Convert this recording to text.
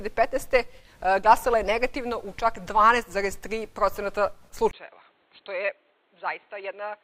2015. glasala je negativno u čak 12,3 procenata slučajeva, što je zaista jedna